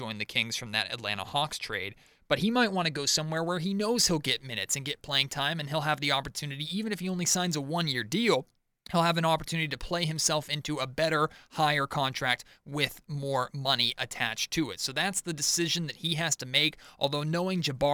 joined the Kings from that Atlanta Hawks trade. But he might want to go somewhere where he knows he'll get minutes and get playing time and he'll have the opportunity, even if he only signs a one year deal, he'll have an opportunity to play himself into a better, higher contract with more money attached to it. So that's the decision that he has to make. Although, knowing Jabari,